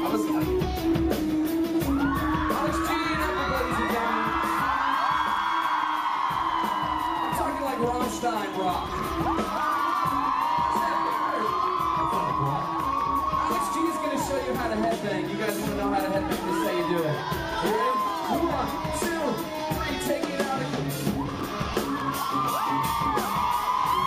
like Rammstein rock. Alex G is gonna show you how to headbang. You guys wanna know how to headbang, this is how you do it. ready? One, two, three, take it out